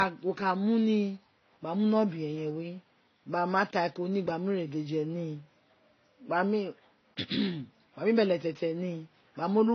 mu mi wo ka nuni obe-eyen we gbu mu atako ni gba mu gherefi ni gba mu beletete ni gba mu